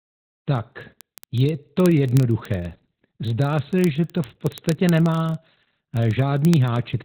Tak, je to jednoduché. Zdá se, že to v podstatě nemá eh, žádný háček